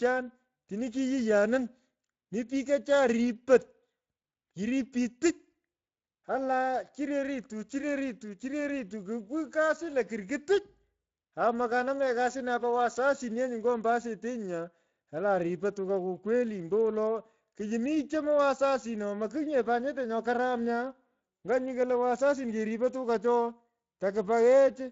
otini kiyiyanini. mi pikacha ripot. Krip pich tich. Ala chireritu chireritu. ku kwigh kasi lokurr ku tich. Aai mokanamanye kasinai po wasasin ye nyuu nyo o. bo asetebnyu nya. Olan ripe tukakuu kweli ombowolo. kiyu michomoy wasasin oo. mokig nye pat nyete nye karam nya. Nganyi kolo wasasin. keripo tokacho. takupughech.